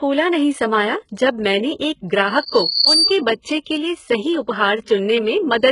फूला नहीं समाया जब मैंने एक ग्राहक को उनके बच्चे के लिए सही उपहार चुनने में मदद